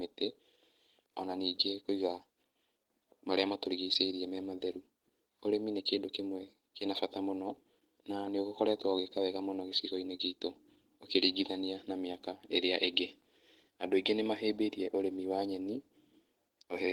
mĩtĩ o na ningĩ kũiga marĩa matũrigicĩirie me matheru. Ũrĩmi nĩ kĩndũ kĩmwe kĩna bata mũno na nĩ ũkoretwo ũgĩka wega mũno gĩcigo-inĩ gitũ ũkĩringithania na mĩaka ĩrĩa ĩngĩ. Andũ aingĩ nĩ mahĩmbĩirie ũrĩmi wa nyeni, ũrĩmi